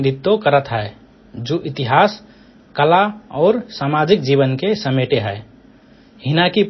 प्रतिनिधित्व करत हए, जो इतिहास, कला और सामाजिक जीवनके समेटे हए । हिनाकि